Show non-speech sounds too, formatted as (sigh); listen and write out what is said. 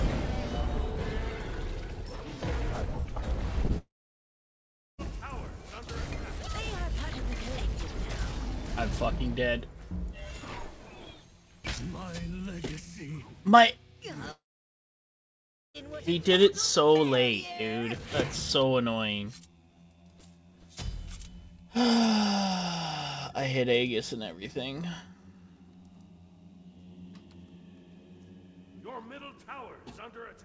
fucking dead. My legacy. My. He did it so late, dude. That's so annoying. (sighs) I hit Aegis and everything. Your middle tower is under attack.